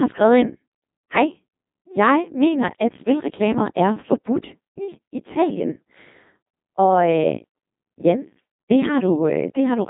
har skrevet ind, Hej, jeg mener, at spilreklamer er forbudt i Italien. Og øh, Jan, det har, du, øh, det har du